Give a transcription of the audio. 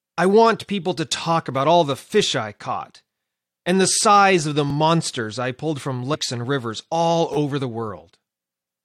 I want people to talk about all the fish I caught and the size of the monsters I pulled from lakes and rivers all over the world.